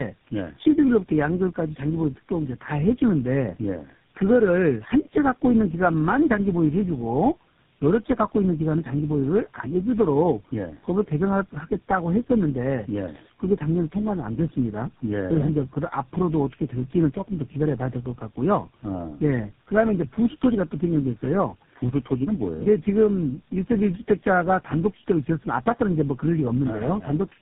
예. 취득일로부터 양도일까지 장기보유 특별공제 다 해주는데 예. 그거를 한 채 갖고 있는 기간만 장기보유를 해주고 여러 채 갖고 있는 기관은 장기 보유를 안 해주도록 예. 법을 개정하겠다고 했었는데 예. 그게 작년에 통과는 안 됐습니다. 예. 그래서 이제 그 앞으로도 어떻게 될지는 조금 더 기다려봐야 될 것 같고요. 아. 예. 그다음에 이제 부수 토지가 또 변경됐어요. 부수 토지는 뭐예요? 이제 지금 일세대 1주택자가 단독 주택을 지었으면 아파트는 이제 뭐 그럴 리가 없는데요. 아. 아, 아. 단독